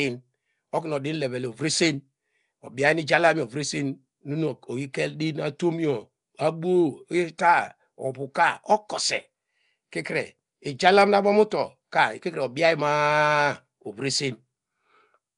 okru odinilevd ovresen obyany inu ijala ovresen num oyi kel din atomyo abuo ita ovuka okose kitre ijalam nabo nu uto ka ikikre obiay ma- a- a ovresen.